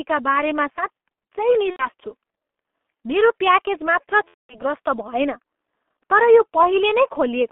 बारेमा साँच्चै निराश छु। मेरो प्याकेज मात्र क्षतिग्रस्त भएन, तर यो पहिले नै खोलिएको